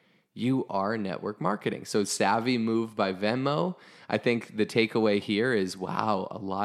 you are network marketing. So, savvy move by Venmo. I think the takeaway here is wow, a lot